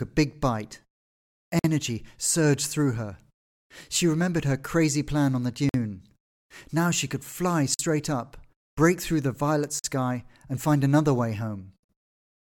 a big bite. Energy surged through her. She remembered her crazy plan on the dune. Now she could fly straight up, break through the violet sky, and find another way home.